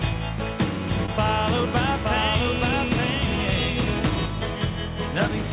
followed by pain. Nothing's